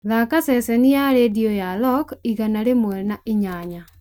thaaka ceceni ra rĩndiũ ya rock igana rĩmwe na inyanya